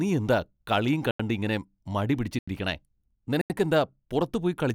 നീയെന്താ കളിയും കണ്ട് ഇങ്ങനെ മടി പിടിച്ചിരിക്കണെ ? നിനക്ക് എന്താ പുറത്ത് പോയി